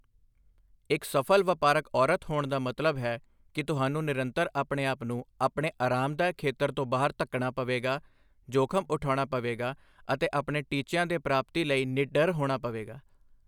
ਇੱਕ ਸਫਲ ਵਪਾਰਕ ਔਰਤ ਹੋਣ ਦਾ ਮਤਲਬ ਹੈ ਕਿ ਤੁਹਾਨੂੰ ਨਿਰੰਤਰ ਆਪਣੇ ਆਪ ਨੂੰ ਆਪਣੇ ਆਰਾਮਦਾਇਕ ਖੇਤਰ ਤੋਂ ਬਾਹਰ ਧੱਕਣਾ ਪਵੇਗਾ, ਜੋਖਮ ਉਠਾਉਣਾ ਪਵੇਗਾ ਅਤੇ ਆਪਣੇ ਟੀਚਿਆਂ ਦੀ ਪ੍ਰਾਪਤੀ ਲਈ ਨਿਡਰ ਹੋਣਾ ਪਵੇਗਾ।